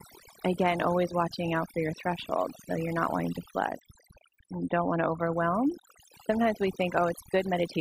again, always watching out for your threshold. So you're not wanting to flood and don't want to overwhelm. Sometimes we think, oh, it's good meditation